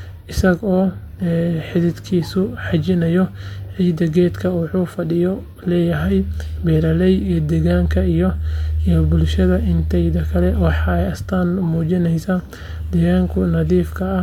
isagoo xididkiisu xajinayo ciidda geedkan wuxuu faa’iido u leeyahay beeraleyda, deegaanka iyo bulshada inteeda kale waana astaan muujinaysa deegaanka nadiifta ah